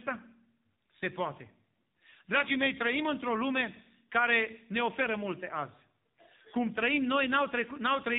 Se poate. Dragii mei, trăim într-o lume care ne oferă multe azi. Cum trăim noi, n-au, trecu- n-au trăit